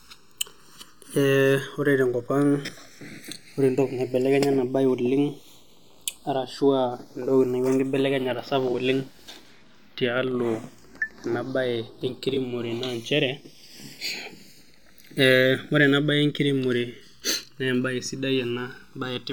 Ee ore tenkopang , ore entoki naibelekenya enabae oleng arashu entoki nayawua enkibelekenyata oleng tialoenabae enkiremore naa nchere ore enabae enkiremore nee embae sidai ena ,embae